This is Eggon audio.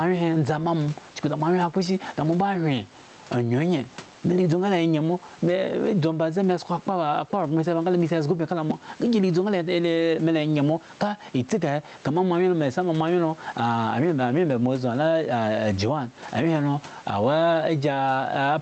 moawyen he, ndza ama mo chuku da mo awyen he kposhi, da mo mbo ahyen onye onye, mela idzu nga la enye mo, medzu ombaze mesko akpa akpa hogbren si eba nga le si ezga ubin kala mo. nga gila dzu nga me lale me la enye mo, ka isti ka he, kama moawyen lo mesama moawyen lo ah awyen me wyen me la moabzu ŋha la ajuwan awyen helo awo ayiaapramarii